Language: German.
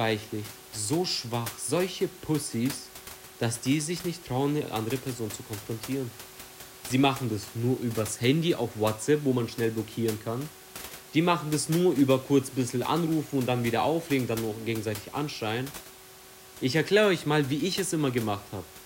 verweichlicht, so schwach, solche Pussys, dass die sich nicht trauen, eine andere Person zu konfrontieren. Sie machen das nur übers Handy auf WhatsApp, wo man schnell blockieren kann. Die machen das nur über kurz bisschen anrufen und dann wieder auflegen, dann noch gegenseitig anschreien. Ich erkläre euch mal, wie ich es immer gemacht habe.